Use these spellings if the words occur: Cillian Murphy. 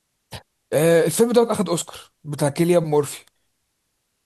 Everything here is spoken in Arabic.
آه، الفيلم دوت اخد اوسكار بتاع كيليان مورفي